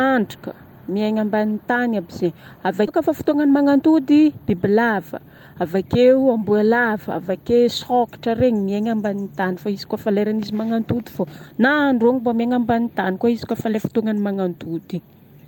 trandraka. Miaigna ambanin'ny tany aby zegny. Avakeo ka fa fotoagnany magnantody, bibilava, avakeo amboalava, avakeo sokatra regny. Miegna ambanin'ny tany fa izy ka fa leran'izy magnantody fô na andrôngo mba miegna ambanin'ny tany fa ko fa le fotoagnany magnantody.